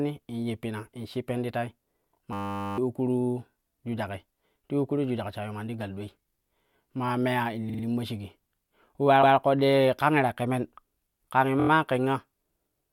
manni in yippina in shippon ti tai maa ukkuru jujak ti ukkuru me yaa in limma shigi ule ular koɗɗi ye kangi kangi ta kemen kangi maa kenga